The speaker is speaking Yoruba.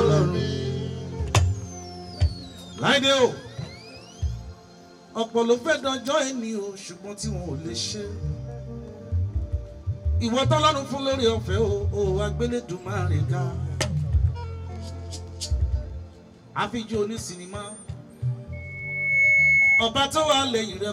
ọlọ́rin. láìdé o ọ̀pọ̀ ló fẹ́ dọjọ́ ẹni o ṣùgbọ́n tí wọn ò lè ṣe é ìwọ tọ́lọ́run fún lórí ọ̀fẹ́ o ò agbélédùmarè ká àfijó oní sinimá ọba tó wà lẹ́yìn rẹ